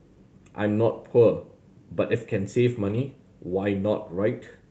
I'm not poor but if can save money why not right